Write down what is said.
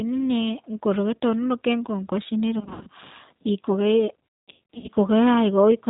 mne ee nkoroge touno noke nkonkosine lopa ikoge aigou iko